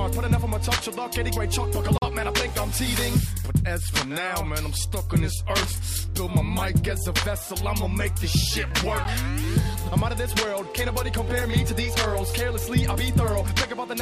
put enough on my touch, your luck, Eddie Great Chuck, buckle up, man, I think I'm teething. But as for now, man, I'm stuck on this earth. Build my mic as a vessel, I'ma make this shit work. I'm out of this world, can't nobody compare me to these girls. Carelessly, I'll be thorough. Think about the